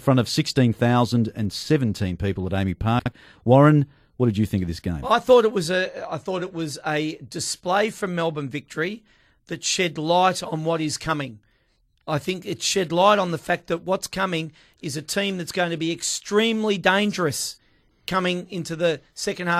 front of 16,017 people at AAMI Park. Warren, what did you think of this game? I thought it was a I thought it was a display from Melbourne victory that shed light on what is coming. I think it shed light on the fact that what's coming is a team that's going to be extremely dangerous coming into the second half